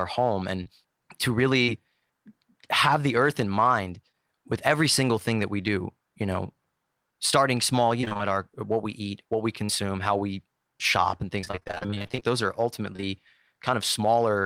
home, and to really have the earth in mind with every single thing that we do, you know, starting small, you know, at our what we eat, what we consume, how we shop, and things like that. I mean, I think those are ultimately kind of smaller